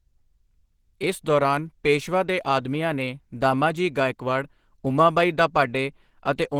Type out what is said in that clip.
ਇਸ ਦੌਰਾਨ, ਪੇਸ਼ਵਾ ਦੇ ਆਦਮੀਆਂ ਨੇ ਦਾਮਾਜੀ ਗਾਇਕਵਾੜ, ਉਮਾਬਾਈ ਦਾਭਾਡੇ ਅਤੇ